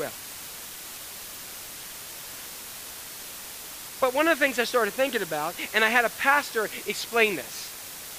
well. But one of the things I started thinking about, and I had a pastor explain this,